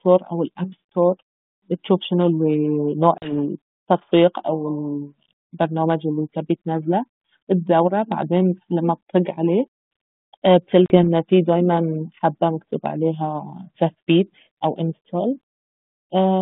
ستور او الاب ستور تجوف شنو الي نوع التطبيق او البرنامج الي تبي تنزله تدوره بعدين لما تطق عليه بتلقى انه في دايما حبة مكتوب عليها تنزيل او انستال